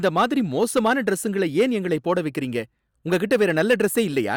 இந்த மாதிரி மோசமான டிரஸ்ஸுங்களை ஏன் எங்களை போட வைக்கிறீங்க? உங்ககிட்ட வேற நல்ல டிரஸ்சே இல்லையா?